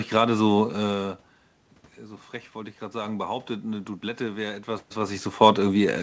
ich gerade so, äh, so frech wollte ich gerade sagen, behauptet, eine Dublette wäre etwas, was ich sofort irgendwie, äh,